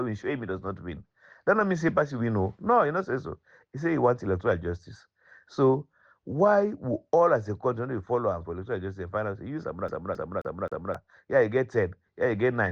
win, show him he does not win. That not mean say party win. No, no, he not say so. He say he wants electoral justice. So why will all as a country we follow am for electoral justice and finance? You use Samura Yeah, you get ten. Yeah, you get nine.